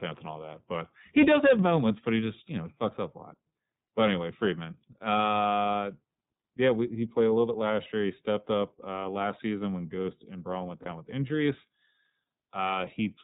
stance on all that. But he does have moments, but he just you know fucks up a lot. But anyway, Friedman. Uh, yeah, we, he played a little bit last year. He stepped up uh, last season when Ghost and Braun went down with injuries. Uh, he